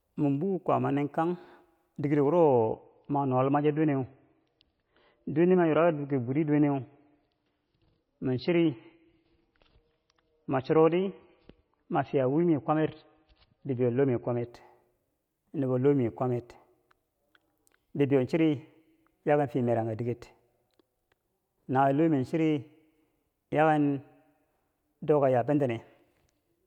min bu kwaama nin kang dikero wuro ma nuwa luma cheko duweneu duweneu ma yurauki bwiri duweneu mi cheri ma churo di ma fiya wimi kwamer bibeiyo lomi kwamer bibeiyo cheri yaken fiye meranka diker nawiye lohmiu cheri yaken doka yabetenek